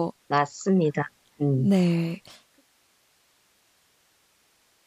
맞습니다. 음. 네. 그리고 애정 표현의 강도가